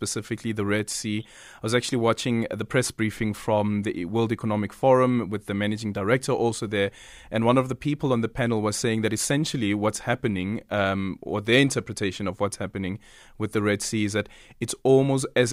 specifically the Red Sea. I was actually watching the press briefing from the World Economic Forum with the managing director also there. And one of the people on the panel was saying that essentially what's happening, um, or their interpretation of what's happening with the Red Sea, is that it's almost as